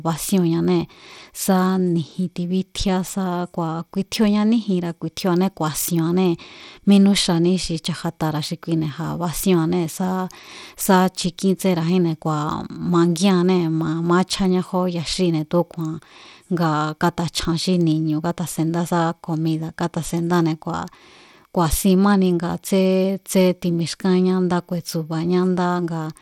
basíóo̱nñanée̱, sá ni̱ji̱n tibítjíá sa ku̱a̱ ku̱i̱tjioo̱ña níji̱nra̱ ku̱i̱tjioo̱ané ku̱a̱si̱o̱année̱ mínú xaní xi chajatara̱ xi kuine̱ ja̱ basíóo̱ñanée̱ sá chikín tséra̱jínne̱ kua̱ mangíannee̱ maáchjáñá jó yaxíne̱ tu̱úku̱a̱an ngaa̱ kátachjan xí ni̱ñu̱ kátasendá sá comida̱ kátasendáne̱ kua̱, ku̱a̱sin máni nga tsé tsé timixkájínñá ndá ku̱e̱tsu̱ba̱ñá ndá nga